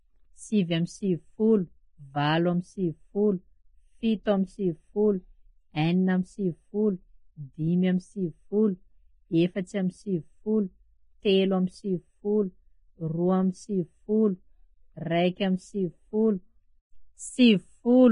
sivy amby sivifolo, valo amby sivifolo, fito amby sivifolo, enina amby sivifolo, dimy amby sivifolo, efatsy amby sivifolo, telo amby sivifolo, roa amby sivifolo, raika amby sivifolo, sivy folo,